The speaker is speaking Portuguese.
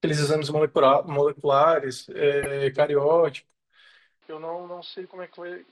aqueles exames molecula- moleculares, é, cariótipo. Eu não, não sei como é que vai,